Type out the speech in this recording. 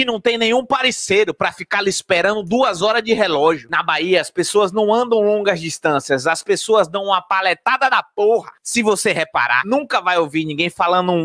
não tem nenhum parceiro para ficar lhe esperando duas horas de relógio. Na Bahia, as pessoas não andam longas distâncias, as pessoas dão uma paletada da porra. Se você reparar, nunca vai ouvir ninguém falando um